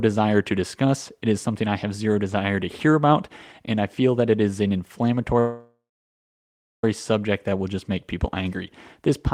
desire to discuss. It is something I have zero desire to hear about, and I feel that it is an inflammatory subject that will just make people angry. This